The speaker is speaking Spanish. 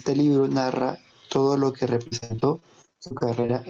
este libro narra todo lo que representó su carrera